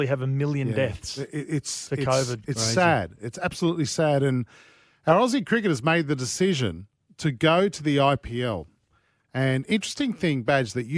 have a million yeah, deaths. It, it's to it's, COVID. It's Crazy. sad. It's absolutely sad. And our Aussie cricket has made the decision to go to the IPL. And interesting thing, Badge, that you